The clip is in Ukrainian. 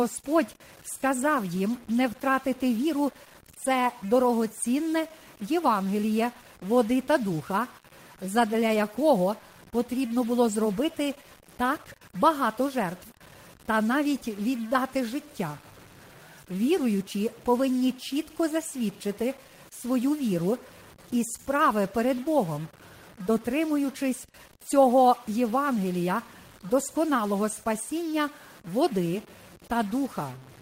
Господь сказав їм не втратити віру в це дорогоцінне Євангеліє води та духа, задля якого потрібно було зробити так багато жертв та навіть віддати життя віруючі повинні чітко засвідчити свою віру і справи перед Богом, дотримуючись цього Євангелія, досконалого спасіння води та духа.